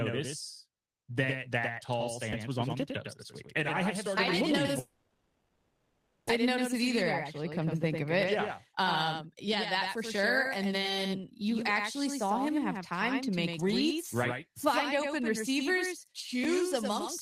notice that that tall stance was on the tiptoes this week. And I have started I didn't notice didn't notice it either, actually, come to think of it. Yeah. Um, yeah, that for sure. And then you actually saw him have time to make reads. Right. Find open receivers, choose amongst